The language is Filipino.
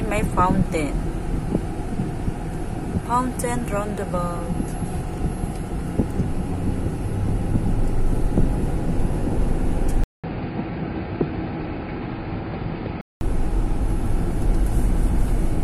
may fountain Mountain Roundabout.